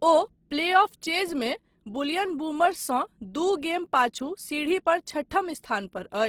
ओ playoff चेज़मे बुलियन बूमर्ससँ दू गेम पाछू सीढ़ीपर छठम स्थान पर